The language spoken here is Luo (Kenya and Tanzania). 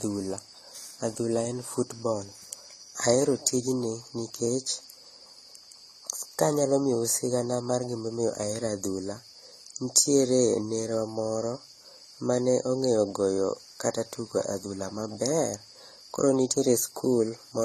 adhula. Adhula en football. Ahero tijni kiech, kanyalo miyowu sigana mar gimomiyo ahero adhula. Nitiere nerwa moro mane ong'eyo goyo kata tugo adhula maber. Koro nitie skul moro